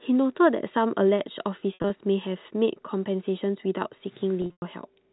he noted that some alleged officers may have made compensations without seeking legal help